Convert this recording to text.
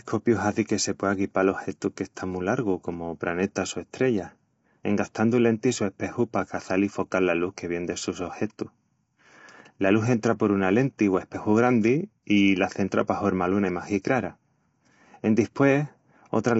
telescopiu hazi que se puea guipal ojetus qu'están mu largu comu pranetas o estrellas, en gastandu lentis o espejus pa caçal i focal la lus que vien d'essus ojetus. La lus entra por una lenti o espeju grandi i la centra pa hormal una imagi crara. Endispués otra